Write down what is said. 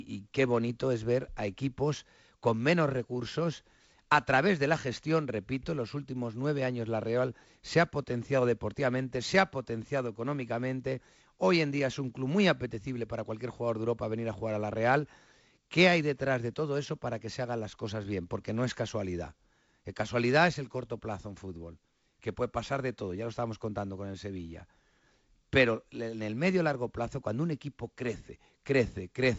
qué bonito es ver a equipos con menos recursos. A través de la gestión, repito, en los últimos nueve años la Real se ha potenciado deportivamente, se ha potenciado económicamente. Hoy en día es un club muy apetecible para cualquier jugador de Europa venir a jugar a la Real qué hay detrás de todo eso para que se hagan las cosas bien, porque no es casualidad. Eh, casualidad es el corto plazo en fútbol, que puede pasar de todo, ya lo estábamos contando con el Sevilla. Pero en el medio largo plazo, cuando un equipo crece, crece, crece,